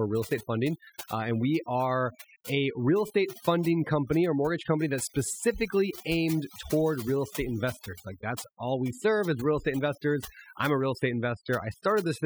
Real Estate Funding. Uh, and we are a real estate funding company or mortgage company that's specifically aimed toward real estate investors. Like that's all we serve is real estate investors. I'm a real estate investor. I started this